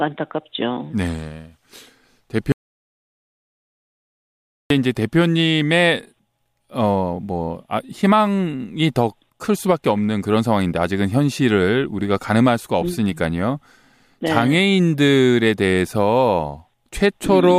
안타깝죠. 네 대표님 이제 대표님의 어뭐 아, 희망이 더클 수밖에 없는 그런 상황인데 아직은 현실을 우리가 가늠할 수가 음. 없으니까요. 네. 장애인들에 대해서 최초로